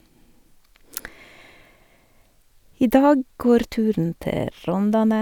I dag går turen til Rondane.